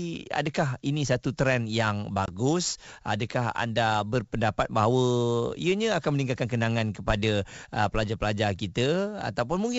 adakah ini satu trend yang bagus adakah anda berpendapat bahawa ianya akan meninggalkan kenangan kepada uh, pelajar-pelajar kita ataupun mungkin